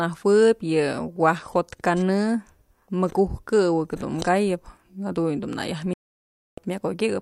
nëjuëb yë waj jo'ot kanë mëkuj këwëk dun kayëp jaduyë dun na yäj myëk okyëp